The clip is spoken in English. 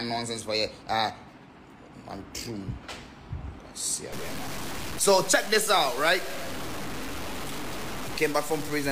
nonsense for you. Uh I'm true. See man. So check this out, right? I came back from prison,